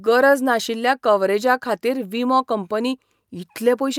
गरज नाशिल्ल्या कव्हरेजा खातीर विमो कंपनी इतले पयशे